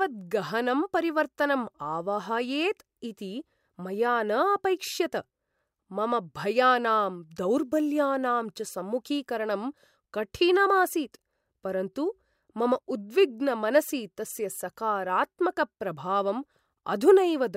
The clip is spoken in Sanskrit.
गहनं परिवर्तनं आवाहयेत् इति मया न अपैक्ष्यत! मम भयानां दौर्बल्यानां च सम्मुखीकरणं कठिनम् आसीत्, परन्तु मम उद्विग्नमनसि तस्य सकारात्मकप्रभावं अधुनैव